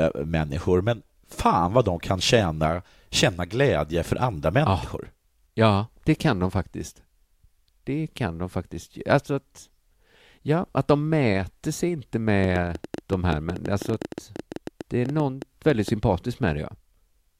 sportmänniskor, men fan vad de kan känna, känna glädje för andra människor. Ja, ja det kan de faktiskt. Det kan de faktiskt. Alltså att, ja, att de mäter sig inte med de här, men alltså att det är något väldigt sympatiskt med det. Ja.